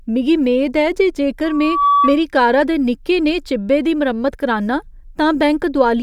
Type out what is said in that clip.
मिगी मेद ऐ जे जेकर में मेरी कारा दे निक्के नेहे चिब्बै दी मरम्मत करान्नां तां बैंक दोआलिया